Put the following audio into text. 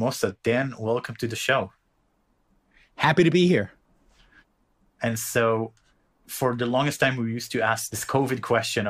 Formosa. Dan, welcome to the show. Happy to be here. And so, for the longest time, we used to ask this COVID question